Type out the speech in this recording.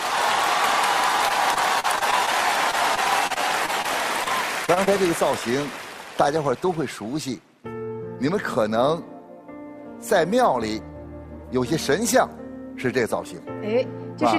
刚才这个造型，大家伙都会熟悉。你们可能在庙里有些神像，是这造型。哎，就是